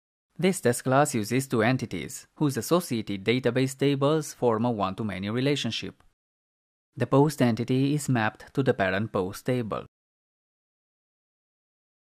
This test class uses two entities, whose associated database tables form a one-to-many relationship. The post entity is mapped to the parent post table.